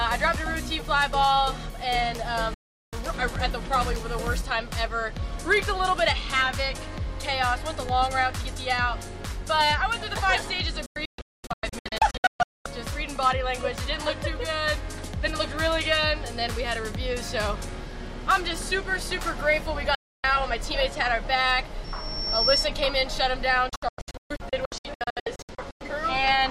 I dropped a routine fly ball, and um, at the probably the worst time ever, wreaked a little bit of havoc, chaos. Went the long route to get the out. But I went through the five stages of grief in those five minutes, you know, just reading body language. It didn't look too good, then it looked really good, and then we had a review, so I'm just super, super grateful we got owl. My teammates had our back. Alyssa came in, shut him down. Chartreuse did what she does. and